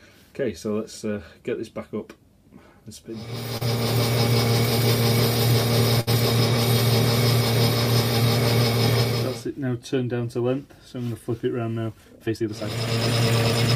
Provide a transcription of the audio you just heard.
okay so let's uh, get this back up and spin that's it now turned down to length so I'm going to flip it round now face the other side